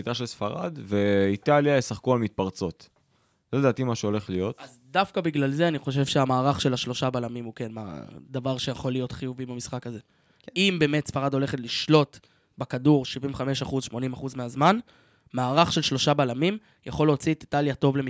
של ספרד, ואיטליה ישחקו על מתפרצות. זה לדעתי מה שהולך להיות. אז דווקא בגלל זה אני חושב שהמערך של השלושה בלמים הוא כן מה, דבר שיכול להיות חיובי במשחק הזה. כן. אם באמת ספרד הולכת לשלוט בכדור 75%-80% מהזמן, מערך של שלושה בלמים יכול להוציא את איטליה טוב